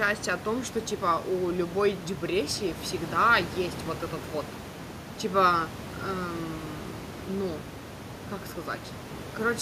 отчасти о том, что, типа, у любой депрессии всегда есть вот этот вот, типа, эм, ну, как сказать,